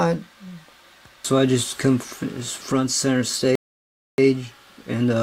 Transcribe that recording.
fine. So I just come front center stage and